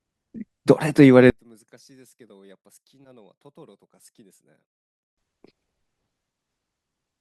どれと言われると難しいですけど、やっぱ好きなのはトトロとか好きですね。